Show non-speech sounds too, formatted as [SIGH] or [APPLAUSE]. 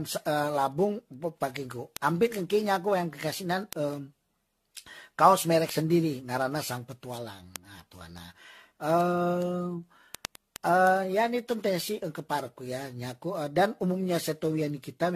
labung pakinku, ambe ke kei nyaku yang kasinan, [HESITATION] kaos merek sendiri, ngarena sang petualang. nah tuana [HESITATION] ya nitun tesi kepareku ya, nyaku dan umumnya se tewayanikita